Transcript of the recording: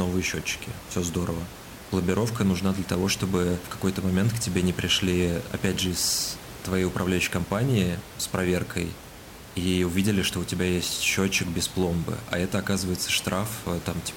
новые счетчики, все здорово. Пломбировка нужна для того, чтобы в какой-то момент к тебе не пришли, опять же, из твоей управляющей компании с проверкой, и увидели, что у тебя есть счетчик без пломбы, а это оказывается штраф э, там типа